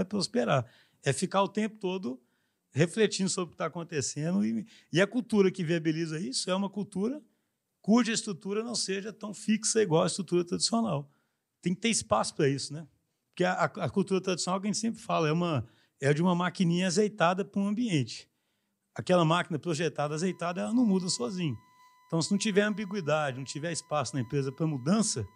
prosperar. É ficar o tempo todo refletindo sobre o que está acontecendo. E, e a cultura que viabiliza isso é uma cultura cuja estrutura não seja tão fixa igual a estrutura tradicional. Tem que ter espaço para isso, né? Porque a, a, cultura tradicional, que a gente sempre fala, é, uma, é de uma maquininha azeitada para um ambiente. Aquela máquina projetada, azeitada, ela não muda sozinha. Então, se não tiver ambiguidade, não tiver espaço na empresa para mudança,